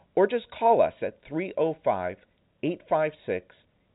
or just call us at 305 856